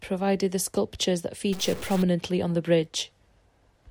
provided the sculptures that feature prominently on the bridge.